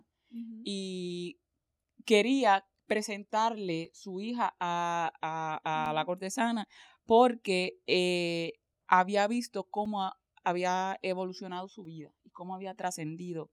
y quería presentarle su hija a, la cortesana porque eh, había visto cómo había evolucionado su vida y cómo había trascendido.